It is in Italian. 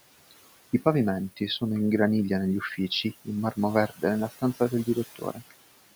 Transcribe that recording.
I pavimenti sono in graniglia negli uffici, in marmo verde nella stanza del direttore.